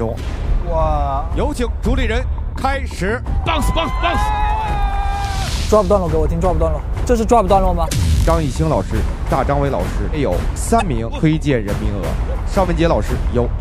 钟。哇！有请主理人。开始，bounce bounce bounce，抓不断了，给我听，抓不断了，这是抓不断了吗？张艺兴老师、大张伟老师，有三名推荐人名额，邵文杰老师有